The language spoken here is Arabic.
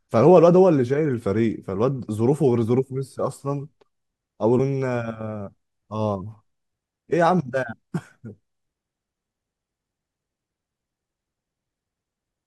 فهو الواد هو اللي شايل الفريق فالواد ظروفه غير ظروف ميسي اصلا اول جون اه ايه يا عم ده